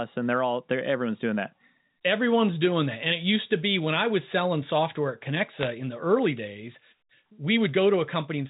and they're all they're everyone's doing that. Everyone's doing that. And it used to be when I was selling software at Connexa in the early days, we would go to a company and